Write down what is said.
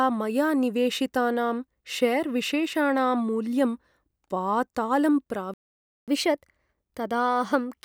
मया निवेशितानां शेर् विशेषाणां मूल्यं पातालं प्राविशत् तदा अहं